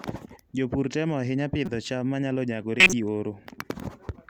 Jopur temo ahinya pidho cham manyalo nyagore gi oro.